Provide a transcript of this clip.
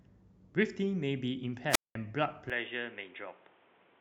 breathing may be impaired and blood pressure may drop